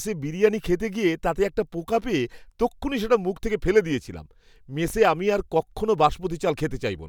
বিরিয়ানি খেতে গিয়ে তাতে একটা পোকা পেয়ে তক্ষুণি সেটা মুখ থেকে ফেলে দিয়েছিলাম। মেসে আমি আর কক্ষনো বাসমতী চাল খেতে চাইবো